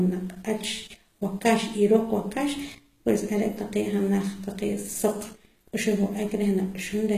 naq'ach waakax rooq waakax pues are' taqee' janaj taqee' suq k'uxb'al wa'ak nak'uxum